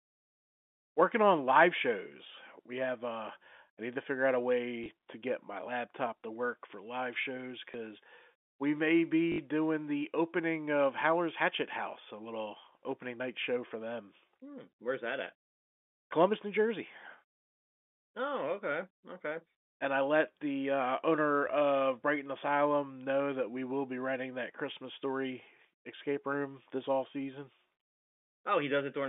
working on live shows. We have uh I need to figure out a way to get my laptop to work for live shows because we may be doing the opening of Howler's Hatchet House, a little opening night show for them. Hmm, where's that at? Columbus, New Jersey. Oh, okay. Okay. And I let the uh, owner of Brighton Asylum know that we will be renting that Christmas story escape room this off season. Oh, he does it during